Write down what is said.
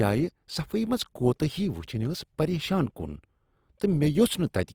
جایہِ صفایی منز كوتٲہی وٗچھنۍ ٲس پریشان كٗن ، تہٕ مےٚ یوٚژھ نہٕ تتہِ